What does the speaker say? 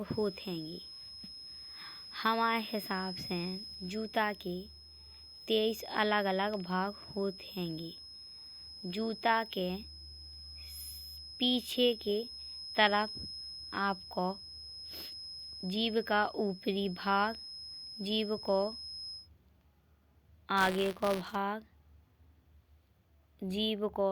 होत हैंगे। हमाए हिसाब से जूता के तेइस अलग अलग भाव होत हैंगे। जूता के पीछे के तरफ आपको जीभ का उपरी भाग। जीभ को आगे को भाग जीभ को